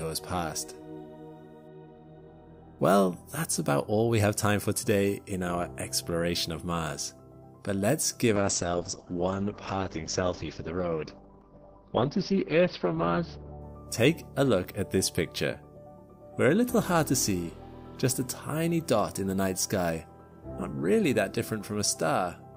goes past. Well, that's about all we have time for today in our exploration of Mars. But let's give ourselves one parting selfie for the road. Want to see Earth from Mars? Take a look at this picture. We're a little hard to see, just a tiny dot in the night sky, not really that different from a star.